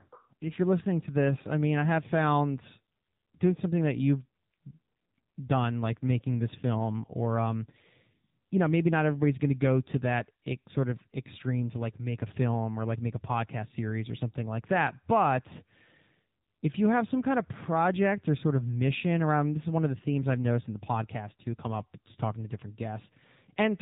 If you're listening to this, I mean, I have found doing something that you've done, like making this film, or um, you know, maybe not everybody's going to go to that sort of extreme to like make a film or like make a podcast series or something like that. But if you have some kind of project or sort of mission around, this is one of the themes I've noticed in the podcast too, come up just talking to different guests and